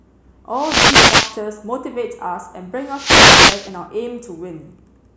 all these doubters motivate us and bring us together in our aim to win